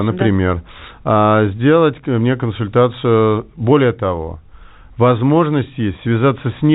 например. Да? сделать мне консультацию. Более того, возможность есть связаться с